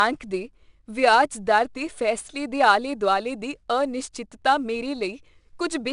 bank ਦੇ ਵਿਆਜ ਦਰ ਦੇ ਫੈਸਲੇ ਦੇ ਆਲੇ ਦੁਆਲੇ ਦੀ ਅਨਿਸ਼ਚਿਤਤਾ ਮੇਰੇ ਲਈ ਕੁੱਝ